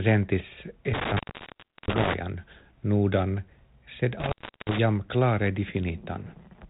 prezentis malgajan, nudan, sed jam klare difinitan.